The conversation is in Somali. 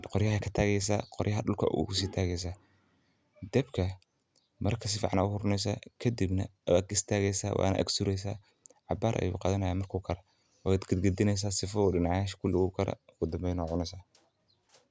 qoriyaa ka taagaysa qoriya dhulka ugu siitaageysa. Dabka markaa siifican u hurmaysa kadibna aya gistaagaysa waana akksuureysaa cabbaara ayuu qaadinaayaa markuu kara weydigid geliye sifuud in aash ku dhuula kara kuu dambeeyay cuuniysa.